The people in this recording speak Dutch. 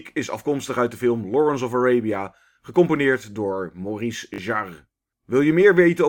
is afkomstig uit de film Lawrence of Arabia, gecomponeerd door Maurice Jarre. Wil je meer weten